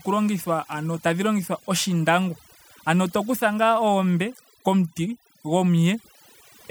oku longithwa ano tadhi longithwa oshindangu. Ano to kutha ngaa oombe komuti gomuye.